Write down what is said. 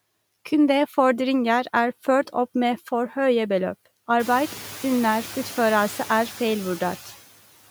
Kundefordringer er ført opp med for høye beløp, arbeid under utførelse er feilvurdert.